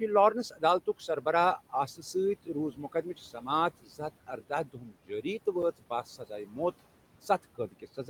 Lawrence عدالتُک سربراہ آسنہٕ سۭتۍ روٗز مقدمٕچہِ سماعت زٕہتھ ارداہ دۄہَن جٲری تہٕ وٲژ بہَہ سزائے موت، ستھَ قٲدٕکہِ سزا